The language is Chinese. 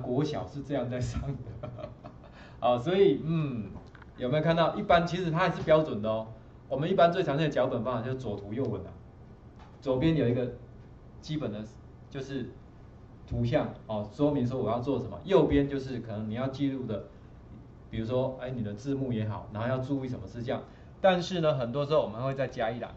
国小是这样在上的，啊，所以嗯，有没有看到？一般其实它还是标准的哦。我们一般最常见的脚本方法就是左图右文啊，左边有一个基本的，就是图像哦，说明说我要做什么；右边就是可能你要记录的，比如说哎你的字幕也好，然后要注意什么，是项。但是呢，很多时候我们会再加一栏，